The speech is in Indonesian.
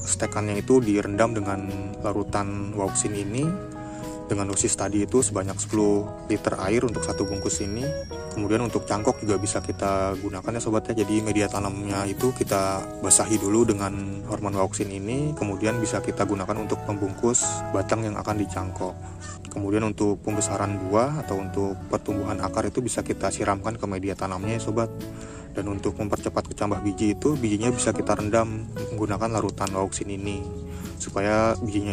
stekannya itu direndam dengan larutan wauksin ini dengan dosis tadi itu sebanyak 10 liter air untuk satu bungkus ini kemudian untuk cangkok juga bisa kita gunakan ya sobat ya jadi media tanamnya itu kita basahi dulu dengan hormon wauksin ini kemudian bisa kita gunakan untuk membungkus batang yang akan dicangkok kemudian untuk pembesaran buah atau untuk pertumbuhan akar itu bisa kita siramkan ke media tanamnya ya sobat dan untuk mempercepat kecambah biji itu, bijinya bisa kita rendam menggunakan larutan wauksin ini supaya bijinya